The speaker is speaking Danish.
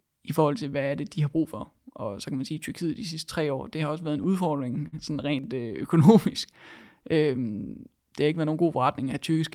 i forhold til, hvad er det, de har brug for. Og så kan man sige, at Tyrkiet de sidste tre år, det har også været en udfordring, sådan rent øh, økonomisk. Øh, det har ikke været nogen god forretning af tyrkiske